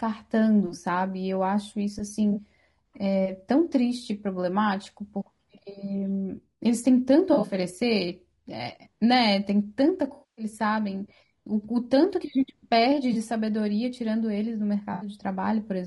descartando, sabe? E eu acho isso, assim, é tão triste e problemático, porque hum, eles têm tanto a oferecer, é, né? Tem tanta coisa eles sabem. O, o tanto que a gente perde de sabedoria tirando eles do mercado de trabalho, por